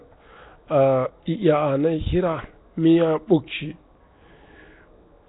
ah i'iya ana ihira mi ya ɓwukci